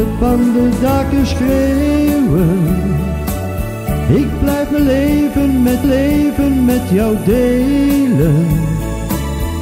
het van de daken schreeuwen. Ik blijf mijn leven met jou delen